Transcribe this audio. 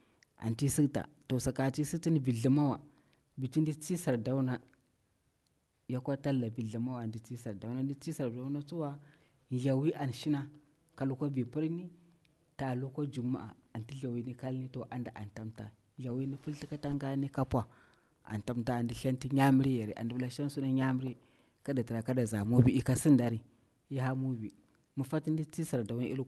anti sikta, to saka ti siktin vir thlimawa virtin di tsi sardauna, ya kwa talla vir thlimawa anti ndi tsi sardauna din tsi sardauna tsuwa nthawi an shina ka lukwa vir pirni ta lukwa jumma'a anti nthawin kalni to anda antam mta nthawin filthi katangani kappwa antamta anti ndi thlanti nyamiri yare anti nɗi pila sheng suna nyamiri yare kada tira kada zala Mubi ika sindari ya ha mubi. Mafa tin tsi sardauna yaɗi